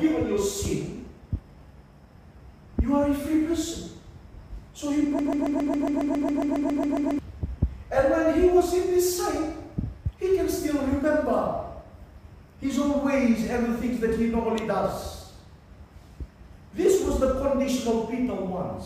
forgiven your sin. You are a free person. So he brought And when he was in this state, he can still remember He's always everything that he normally does. This was the condition of Peter once.